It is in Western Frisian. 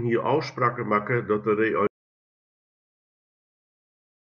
hie ôfspraken makke dat de reorganisaasje